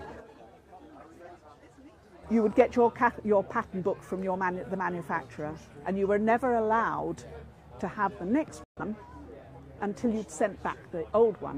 You would get your, your pattern book from your manu the manufacturer, and you were never allowed to have the next one until you'd sent back the old one